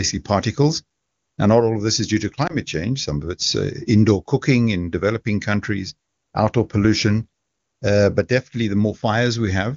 basically particles. And not all of this is due to climate change. Some of it's uh, indoor cooking in developing countries, outdoor pollution. Uh, but definitely, the more fires we have,